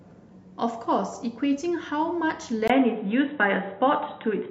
of course equating how much land is used by a sport to its